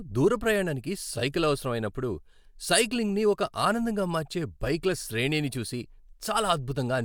దూర ప్రయాణానికి సైకిల్ అవసరం అయినప్పుడు, సైక్లింగ్ని ఒక ఆనందంగా మార్చే బైక్ల శ్రేణిని చూసి చాలా అద్భుతంగా